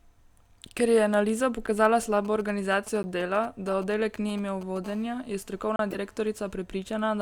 Ker je analiza pokazala slabo organizacijo dela, da oddelek ni imel vodenja, je strokovna direktorica prepričana,